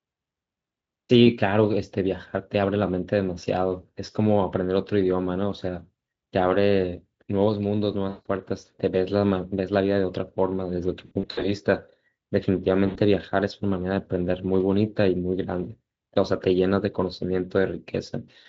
Sí, claro, este viajar te abre la mente demasiado. Es como aprender otro idioma, ¿no? O sea, te abre nuevos mundos, nuevas puertas, te ves la, ma- ves la vida de otra forma, desde otro punto de vista. Definitivamente viajar es una manera de aprender muy bonita y muy grande. O sea, te llenas de conocimiento, de riqueza.